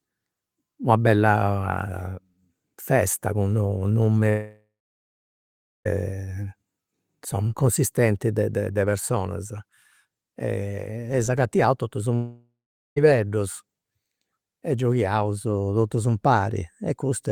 una bella festa cu d'u' numeru de insoma consistenti de de personas, e s'agatiaus totus fradibeddus e gioghiaus totus impari e custa